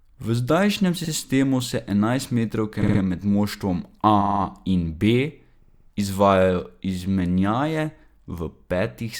V zdajšnjem sistemu se enajstmetrovke med moštvoma A in B izvajajo izmenjaje v petih